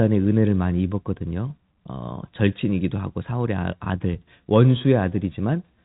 은혜를 많이 입었거든요. 어, 절친이기도 하고 사울의 아, 아들 원수의 아들이지만